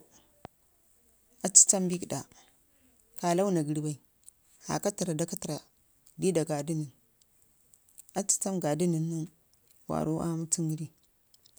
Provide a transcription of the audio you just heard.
aci cam mbikɗa, ka launa gəri bai aa katərra da katərra dayi da gaadi nən, aci cam gaadi nən nən warrau aa mətəngəri